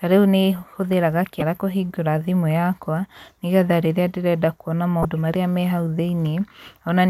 ta rĩu nĩ hũthĩraga kĩara kũhingũra thimũ yakwa, nĩ getha rĩrĩa ndĩrenda kuona maũndũ marĩa me hau thĩiniĩ. Ona